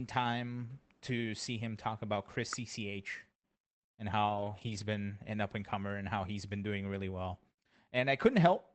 time to see him talk about Chris CCH and how he's been an up and comer and how he's been doing really well. And I couldn't help